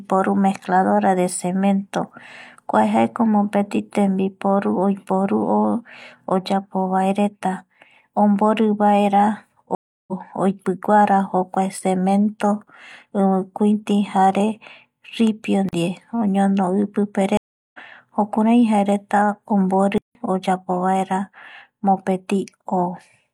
tembiporu ,escladora de cemento. Kua jaeko mopeti tembiporu oiporu o oyapo vaereta ombori vaera oipiguara jokuae cemento ivikiuti jare ripio ndie oñono i pipe jukurai jaereta ombori oyapo vaera mopeti o